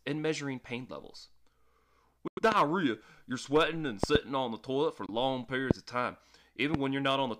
in measuring pain levels. With diarrhea, you're sweating and sitting on the toilet for long periods of time. Even when you're not on the